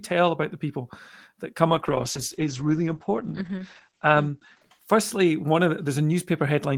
tell about the people that come across is is really important. Mm-hmm. Um, mm-hmm. Firstly, one of the, there's a newspaper headline